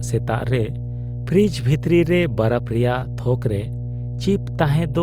ᱥᱮᱛᱟᱜ ᱨᱮ ᱯᱷᱨᱤᱡᱽ ᱵᱷᱤᱛᱨᱤ ᱨᱮ ᱵᱚᱨᱚᱯᱷ ᱨᱮᱭᱟᱜ ᱛᱷᱚᱠᱨᱮ ᱪᱤᱯ ᱛᱟᱦᱮᱱ ᱫᱚ